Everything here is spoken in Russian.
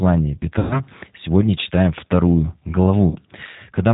послание Петра. Сегодня читаем вторую главу. Когда мы